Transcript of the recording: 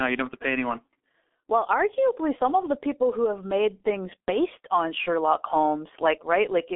You don't have to pay anyone. Well, arguably, some of the people who have made things based on Sherlock Holmes, like right, like